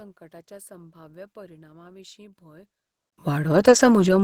संकटाच्या संभाव्य परिणामाविशीं भंय वाडत आसा म्हज्या